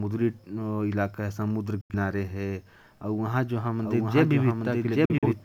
समुद्र तट भी बहुत